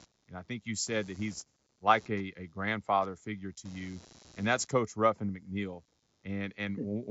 and I think you said that he's like a, a grandfather figure to you, and that's Coach Ruffin McNeill. And and hmm. w-